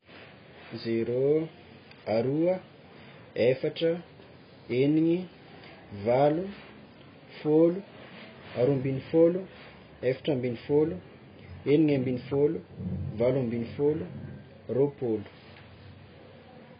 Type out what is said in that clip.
Zero, aroa, efatra, eniny, valo, fôlo, aroa ambin'ny fôlo, efatra ambin'ny fôlo, eniny ambin'ny fôlo, valo ambin'ny fôlo, rôpolo.